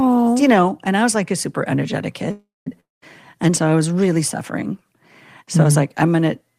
Aww. you know. And I was like a super energetic kid. And so I was really suffering. So mm I was mm. like, I'm going to